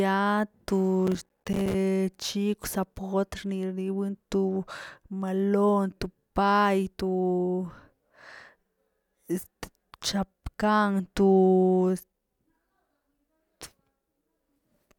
to te chikw sapotx to diwen, to malon, to pay, o to chabkan,